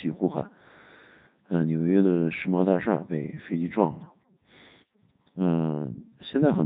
呼喊。呃，纽约的世贸大厦被飞机撞了。呃，现在很